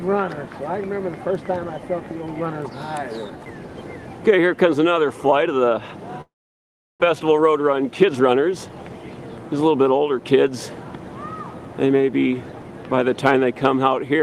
runner, so I remember the first time I felt the old runner's high Okay, here comes another flight of the Festival Road Run Kids Runners. These a little bit older kids. They may be by the time they come out here